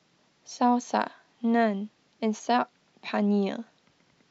Salsa Naan and Saag Paneer